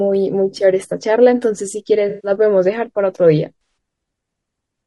muy, muy chévere esta charla, entonces si quieres la podemos dejar para otro día.